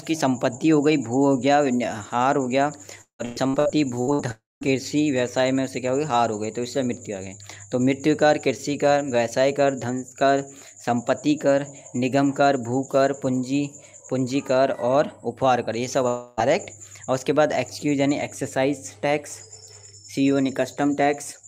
उसकी संपत्ति हो गई भू हो गया हार हो गया सॉरी संपत्ति भू कृषि व्यवसाय में उसे क्या हो गई हार हो गई तो इससे मृत्यु आ गई तो मृत्यु कर कृषि कर व्यवसाय कर धन कर संपत्ति कर निगम कर भू कर पूंजी पूंजी कर और उपहार कर ये सब डायरेक्ट और उसके बाद एक्सक्यूज यानी एक्सरसाइज टैक्स सी यू यानी कस्टम टैक्स